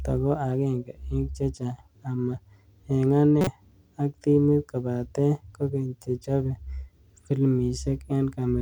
nitok ko agenge eng checha'ng ,ama eng ane ak timit kobate kokeny chechobe filimishek eng Cameroon,"